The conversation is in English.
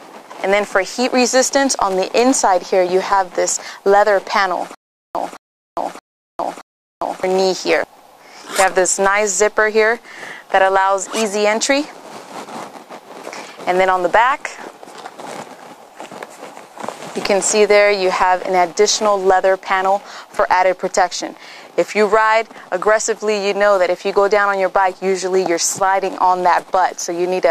And then for heat resistance, on the inside here, you have this leather panel knee here. You have this nice zipper here that allows easy entry. And then on the back, you can see there you have an additional leather panel for added protection. If you ride aggressively, you know that if you go down on your bike, usually you're sliding on that butt. So you need